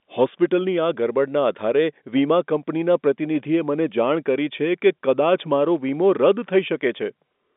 હોસ્પિટલની આ ગરબડના આધારે વીમા કંપનીના પ્રતિનિધિએ મને જાણ કરી છે કે કદાચ મારો વીમો રદ થઈ શકે છે.